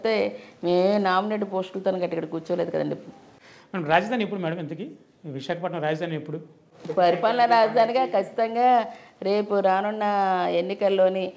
తప్పితే మేమే నామినేట్ పోస్టులతో గట్టి ఇక్కడ కూర్చోలేదు కదండి మేడం రాజధాని ఎప్పుడు మేడం ఇంతకి విశాఖపట్నం రాజధాని ఎప్పుడు పరిపాలన రాజధానిగా ఖచ్చితంగా రేపు రానున్న ఎన్నికల్లోని